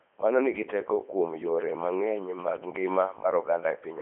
Mano nigi teko kuom yore mang�eny mag ngima mar oganda e pinyno.